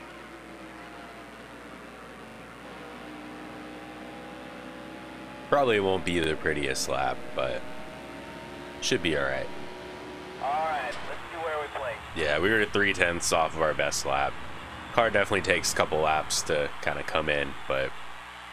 Probably won't be the prettiest lap, but should be alright. Yeah, we were three tenths off of our best lap. Car definitely takes a couple laps to kind of come in, but